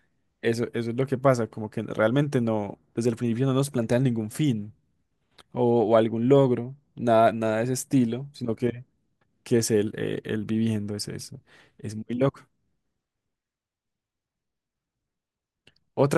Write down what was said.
Eso, eso es lo que pasa, como que realmente no, desde el principio no nos plantean ningún fin o, o algún logro, nada, nada de ese estilo, sino que, que es el, eh, el viviendo, es eso. Es muy loco. Otra